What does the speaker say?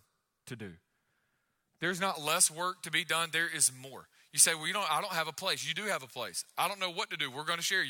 to do. There's not less work to be done, there is more. You say, Well, you don't, I don't have a place. You do have a place. I don't know what to do. We're going to share. You